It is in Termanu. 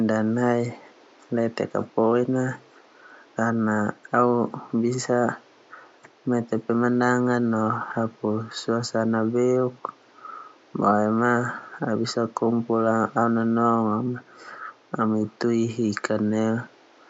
letek poin a so na au bisa mete pemendangan no hapu suasana beuk boem au bisa kumpul no au nonong ho tui hika nai